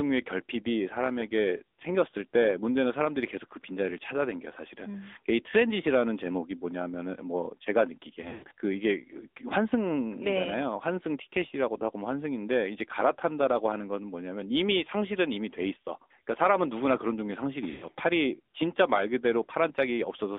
종류의 결핍이 사람에게 생겼을 때 문제는 사람들이 계속 그 빈자리를 찾아댕겨 사실은 음. 이트렌짓이라는 제목이 뭐냐면은 뭐 제가 느끼기엔 그 이게 환승이잖아요 네. 환승 티켓이라고도 하고 뭐 환승인데 이제 갈아탄다라고 하는 건 뭐냐면 이미 상실은 이미 돼 있어 그러니까 사람은 누구나 그런 종류의 상실이 팔이 진짜 말 그대로 파란 짝이 없어졌을